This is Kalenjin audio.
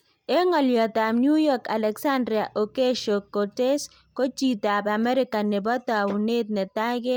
En ng'olyootab New York Alexandria Ocasio -Cortez; ko chitab Amerika nebo tawuneet netai